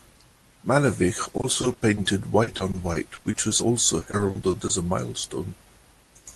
Malevich also painted "White on White" which was also heralded as a milestone.